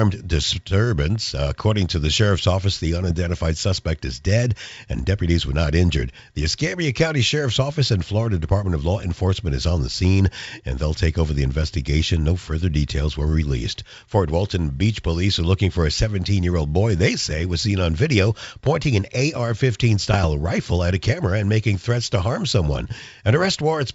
armed disturbance. Uh, according to the sheriff's office, the unidentified suspect is dead and deputies were not injured. The Escambia County Sheriff's Office and Florida Department of Law Enforcement enforcement is on the scene and they'll take over the investigation. No further details were released. Fort Walton Beach police are looking for a 17 year old boy they say was seen on video pointing an AR 15 style rifle at a camera and making threats to harm someone. An arrest warrant's